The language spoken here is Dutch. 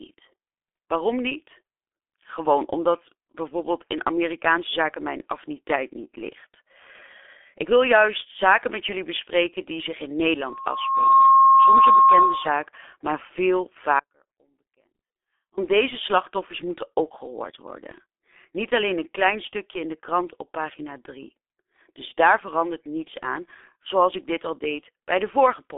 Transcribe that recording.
niet. Waarom niet? Gewoon omdat bijvoorbeeld in Amerikaanse zaken mijn affiniteit niet ligt. Ik wil juist zaken met jullie bespreken die zich in Nederland afspelen. Soms een bekende zaak, maar veel vaker Want deze slachtoffers moeten ook gehoord worden. Niet alleen een klein stukje in de krant op pagina 3. Dus daar verandert niets aan, zoals ik dit al deed bij de vorige